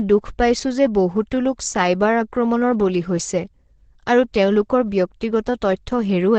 দুখ পাইছো যে বহুতো লোক চাইবাৰ আক্ৰমণৰ বলি হৈছে আৰু তেওঁলোকৰ ব্যক্তিগত তথ্য